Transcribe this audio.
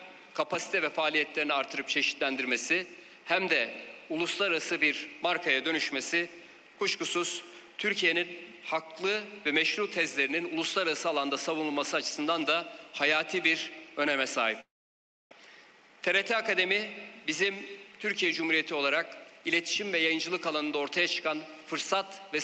kapasite ve faaliyetlerini artırıp çeşitlendirmesi hem de uluslararası bir markaya dönüşmesi kuşkusuz Türkiye'nin haklı ve meşru tezlerinin uluslararası alanda savunulması açısından da hayati bir öneme sahiptir. TRT Akademi bizim Türkiye Cumhuriyeti olarak iletişim ve yayıncılık alanında ortaya çıkan fırsat ve